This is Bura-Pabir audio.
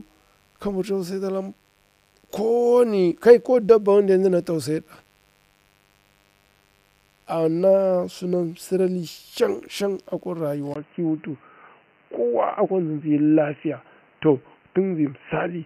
Ana suna mseli ki wuti ndekawa mu lafiya.